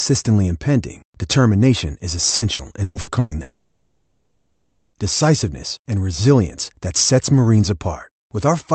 consistently impending, determination is essential in overcoming decisiveness, and resilience that sets Marines apart. With our